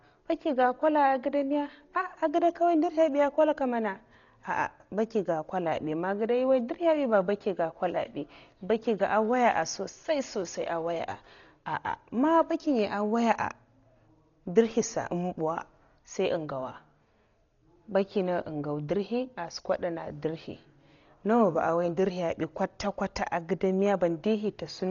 baki ga nde nkwala eh gide ma? Agide nka nwoya ndirhiyabi nkwalak mana ah ah baki ga ehn nkwala bi man eh gide man nka nwoya ndrihiyabi baki ga nkwala bi baki ga n'nwoya sosai sosai ah nwoya a, aa man baki ngaya eh nwoya a ndirhisa ehn mbuwa a sai n ngawa baki nenga ehn gau ndirhi a ntcswukwodona ndirhi, nènga ba nwoy èn ndirha bi kwata kwata, ah gèd miya ba ndohi ntoh nsun